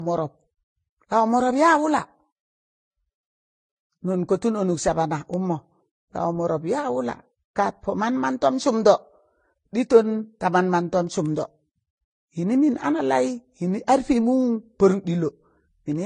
wọrọp lawọn wọrọp ya wula, nụn kọtụn ọnụk sabana ụkmọ lawan wọrọp yaa wụla ka po man mantọm sụmdọ yịnịn yịn ana laị yịnị ad pị mụ pọdụk ɗịlọ, mịnị